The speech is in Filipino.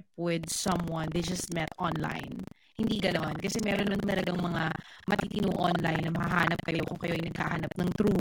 with someone they just met online. Hindi ganon. Kasi meron naman talagang mga matitino online na mahahanap kayo kung kayo ay naghahanap ng true